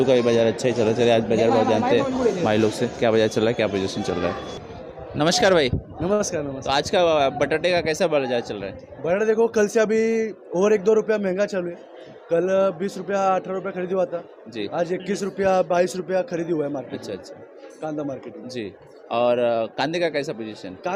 का भी बाज़ार अच्छा ही चल रहा है चलिए आज बाज़ार बहुत जानते हैं भाई लोग से क्या बाज़ार चल रहा है क्या पोजिशन चल रहा है नमस्कार भाई नमस्कार तो नमस्कार आज का बटाटे का कैसा बाजार चल रहा है बटाटे देखो कल से अभी और एक दो रुपया महंगा चल रहा है कल बीस रुपया अठारह रुपया खरीदी हुआ था जी आज इक्कीस रुपया बाईस रुपया खरीदी हुआ है मार्केट अच्छा अच्छा कांदा मार्केट जी और कांदे का कैसा पोजीशन